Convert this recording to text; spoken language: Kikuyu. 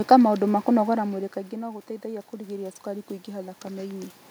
Gwĩka maũndũ ma kũnogora mwĩrĩ kaingĩ no gũteithie kũgirĩrĩria cukari kũingĩha thakame-inĩ.